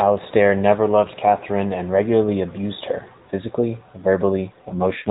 Alistair never loved Katherine and regularly abused her-physically, verbally, emotionally,